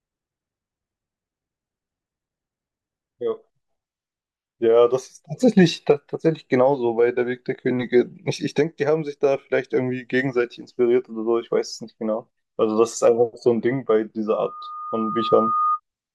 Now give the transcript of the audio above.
Ja. Ja, das ist tatsächlich, ta- tatsächlich genauso bei Der Weg der Könige. Ich, ich denke, die haben sich da vielleicht irgendwie gegenseitig inspiriert oder so, ich weiß es nicht genau. Also das ist einfach so ein Ding bei dieser Art von Büchern.